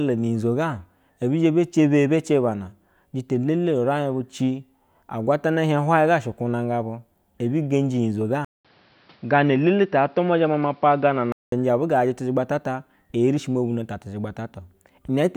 nu unyizo ga, ebi zhe beci beye be ce bana, jita elele uriaj bu ci, agwa tana hiej hwaye ha she ukwunajga bu, ebi genji unyizoga, gana elele ta atwa ama zhe mama pagana na xenjɛ abuga yajɛ tɛchɛgba ta ata, e eri shi mo bu nota tɛchegba ta ta o, inɛ ɛtɛ